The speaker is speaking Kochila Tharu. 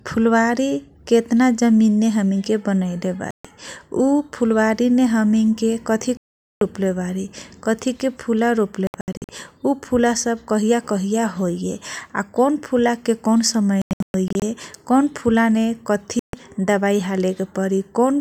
फूलबारी केतना जमीनने हमीन बनएलेबारी, ऊ फूलबारी ने हमीनके कथी रोपले बार, कथीके पूmला रोपले बारी । ऊ फूलासब कहिया कहिया होइए, कौन फूलाके कौन समयमे होइए, कौन फूलामे कौन दबाई हालेके परी, कौन